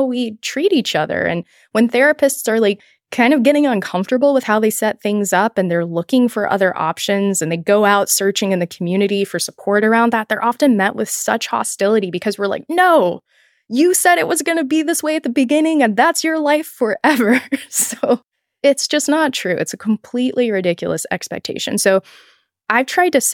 we treat each other. And when therapists are like kind of getting uncomfortable with how they set things up and they're looking for other options and they go out searching in the community for support around that, they're often met with such hostility because we're like, no, you said it was going to be this way at the beginning and that's your life forever. so it's just not true. It's a completely ridiculous expectation. So I've tried to set